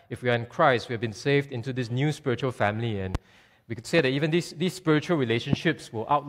if we are in Christ, we have been saved into this new spiritual family, and we could say that even these, these spiritual relationships will